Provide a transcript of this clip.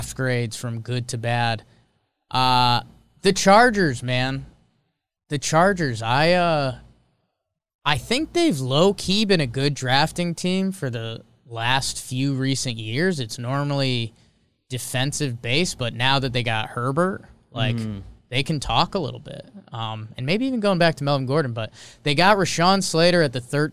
grades from good to bad. Uh, the Chargers, man, the Chargers. I uh, I think they've low key been a good drafting team for the last few recent years. It's normally defensive base, but now that they got Herbert, like mm. they can talk a little bit. Um, and maybe even going back to Melvin Gordon, but they got Rashawn Slater at the 13th